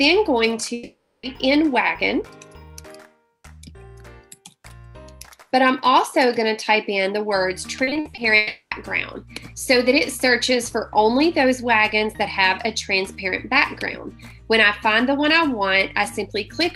then going to in wagon, but I'm also going to type in the words transparent background so that it searches for only those wagons that have a transparent background. When I find the one I want, I simply click